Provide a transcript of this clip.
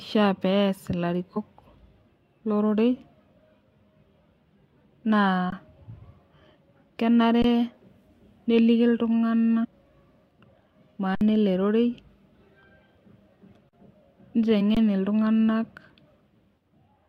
naishaa peyas ilarikok lororei naa kenare naliki iltungana emaana ele rorei, neitengen iltunganak